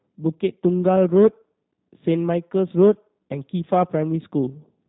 Bukit Tunggal Road Saint Michael's Road and Qifa Primary School